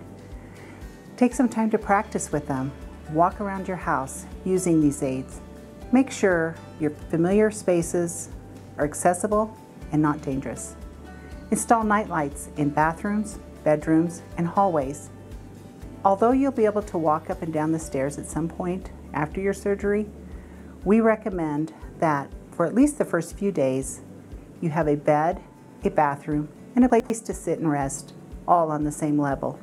take some time to practice with them. Walk around your house using these aids. Make sure your familiar spaces are accessible and not dangerous. Install nightlights in bathrooms, bedrooms, and hallways Although you'll be able to walk up and down the stairs at some point after your surgery, we recommend that for at least the first few days, you have a bed, a bathroom, and a place to sit and rest, all on the same level,